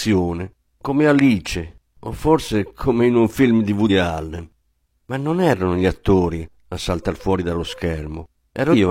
pozione, come Alice, o forse come in un film di Woody Allen. Ma non erano gli attori a saltar fuori dallo schermo, ero io